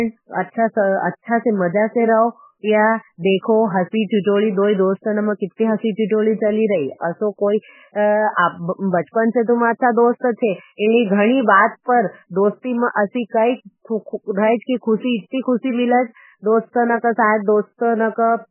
अच्छा से मज़ा से राओ या देखो हसी थिटोड़ी दोई दोस्तनम कित्ती हसी थिटोड़ी चली रही। असो कोई बचपन से तुम अच्छा दोस्त थे। इनी घणी बात पर दोस्ती में असी काई खुशी इत्ती खुशी मिलाईज। दोस्तन के साथ दोस्तन के